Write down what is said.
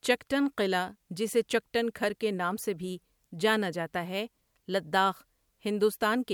چکٹن قلعہ، جسے چکٹن کھر کے نام سے بھی جانا جاتا ہے، لداخ، ہندوستان